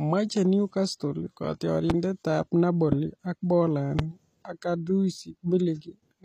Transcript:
Machei Newcastle kotiorindetab Napoli ak Poland ,Arkadiusz Milik